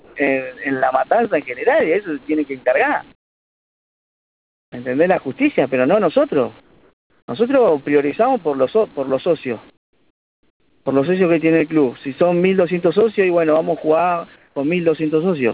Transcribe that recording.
la matanza en general, y eso se tiene que encargar. Entender la justicia, pero no nosotros. Nosotros priorizamos por los por los socios, por los socios que tiene el club. Si son 1.200 socios, y bueno, vamos a jugar con 1.200 socios.